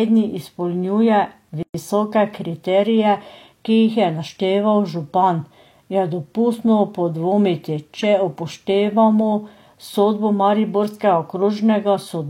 izpolnjuje visoke kriterije, ki jih je našteval župan, je dopustno podvomiti, če upoštevamo sodbo mariborskega okrožnega